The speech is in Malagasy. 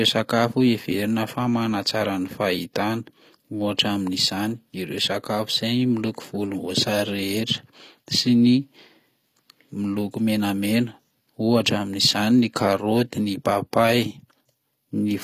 ireo sakafo heverina fa manatsara ny fahitana, ohatra amin'izany: ireo sakafo zay miloko volomboasary rehetra sy ny miloko menamena ohatra amin'izany ny karaoty, ny papay, ny